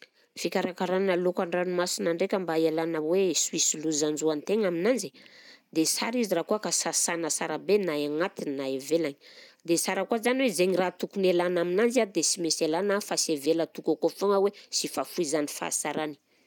Fikarakarana laokan-dranomasina ndraika mba hialana hoe sy ho hisy loza hanjo an-tegna aminanzy, dia sara izy raha koa ka sasana sara be na egnatiny na ivelany, dia sara koa zany hoe zaigny raha tokony alàna aminanzy a dia sy mainsy alàna fa sy avela atokaka ao foagna hoe sy fahafoizan'ny fahasarany.